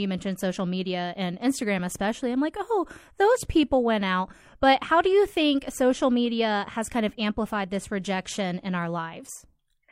you mentioned social media and Instagram, especially. I'm like, oh, those people went out. But how do you think social media has kind of amplified this rejection in our lives?